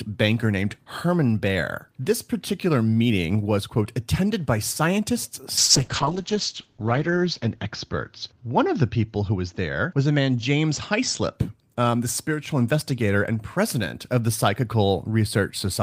banker named Herman Baer. This particular meeting was, quote, attended by scientists, psychologists, writers, and experts. One of the people who was there was a man, James Hyslop, um, the spiritual investigator and president of the Psychical Research